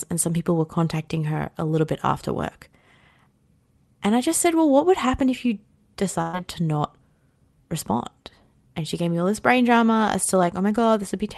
and some people were contacting her a little bit after work. And I just said, "Well, what would happen if you decided to not respond?" And she gave me all this brain drama as to like, "Oh my god, this would be